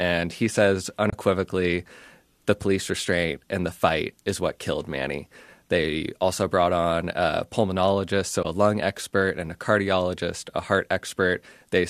and he says unequivocally the police restraint and the fight is what killed Manny. They also brought on a pulmonologist, so a lung expert, and a cardiologist, a heart expert. They